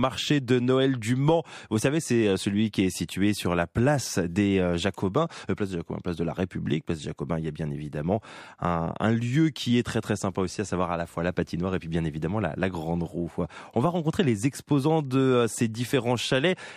marché de Noël du Mans. Vous savez, c'est euh, celui qui est situé sur la place des euh, Jacobins, place place de la République, place des Jacobins. Il y a bien évidemment un, lieu qui est très très sympa aussi, à savoir à la fois la patinoire et puis bien évidemment la, la grande roue. On va rencontrer les exposants de ces différents chalets